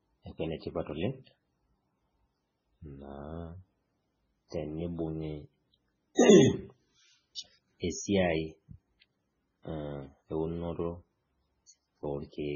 Neeku enetipat oleng, naa tenibung'i esiai eunoto orkeek.